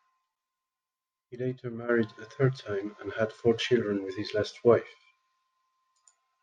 He later married a third time and had four children with his last wife.